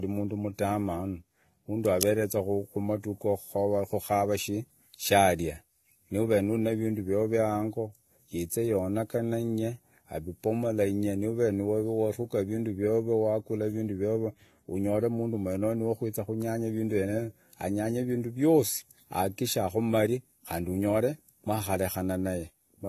mundu mutamana, umunda avere zaa kumaduka kukava shindu sharia, noremu nevindo vivyo vya hango, ize yonagonye, aripomolanye nore niwatuga evindu vyovyo unyore mundu weneyo niwokuza kunyanya evindo vyenivyo, anyanye evindu vyosi, ahakikishe akumari, khandi unyore mwakarekana naye,